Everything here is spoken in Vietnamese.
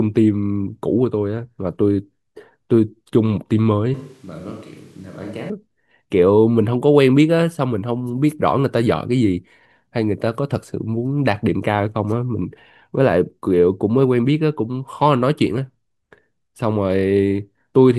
chung team cũ của tôi á mà tôi tôi chung một team mới mà nó kiểu làm ăn chán lắm. kiểu mình không có quen biết á xong mình không biết rõ người ta giỏi cái gì hay người ta có thật sự muốn đạt điểm cao hay không á mình với lại kiểu cũng mới quen biết á cũng khó nói chuyện á xong rồi tôi